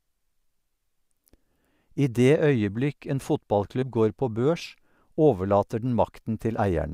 I det øyeblikk en fotballklubb går på børs, overlater den makten til eierne.